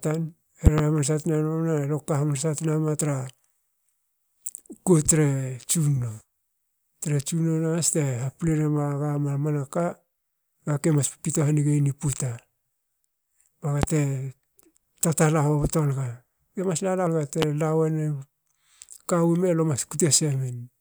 tan. hre hamansa tnane lo kama tra kot tre tsunno. Tsunno nahas te haple nama ga mamanaka ga ke mas pipito hanigi yen i puta baga te tatala hobto naga. ge mas lala naga tela wena kawu ime lo mas kute semen.